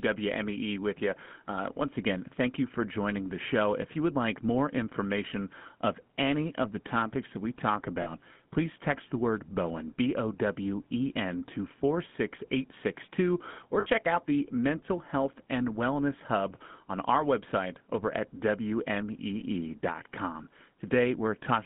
WMEE with you. Uh, once again, thank you for joining the show. If you would like more information of any of the topics that we talk about, please text the word Bowen, B O W E N, to 46862 or check out the Mental Health and Wellness Hub on our website over at WMEE.com. Today, we're talking